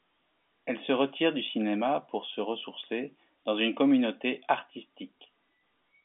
Elle se retire du cinéma, pour se ressourcer, dans une communauté artistique.